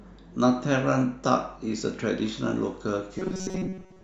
Nutella Tart IS A Traditional Local Cuisine